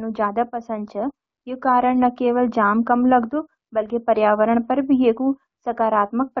जादा पसंद छ। यू कारन न केवल जाम कम लगदु बल्कि पर्यावरण पर भी येकु साकारात्मक